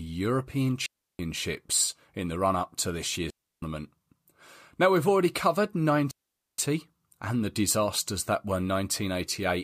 European Championships in the run up to this year's tournament. Now, we've already covered 1980 and the disasters that were 1988